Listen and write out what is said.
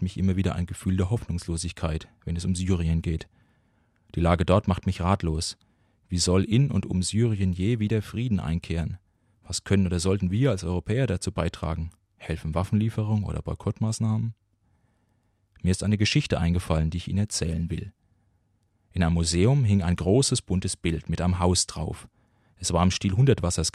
mich immer wieder ein Gefühl der Hoffnungslosigkeit, wenn es um Syrien geht. Die Lage dort macht mich ratlos. Wie soll in und um Syrien je wieder Frieden einkehren? Was können oder sollten wir als Europäer dazu beitragen? Helfen Waffenlieferungen oder Boykottmaßnahmen? Mir ist eine Geschichte eingefallen, die ich Ihnen erzählen will. In einem Museum hing ein großes buntes Bild mit einem Haus drauf. Es war im Stil Hundertwassers